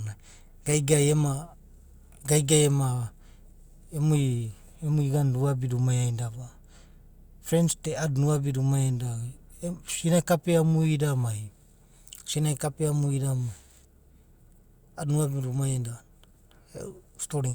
gaigai ema, emui ganu da uabi umai aiva, frends da e a’ae edi, uabi da umai anida va e, sinae kapea mui ca. unintelligent